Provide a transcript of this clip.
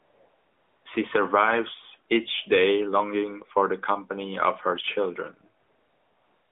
She survives each day longing for the company of her children.